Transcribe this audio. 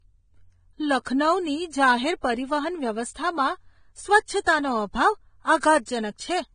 લખનૌની જાહેર પરિવહન વ્યવસ્થામાં સ્વચ્છતાનો અભાવ આઘાતજનક છે.